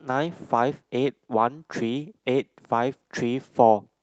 nine five eight one three eight five three four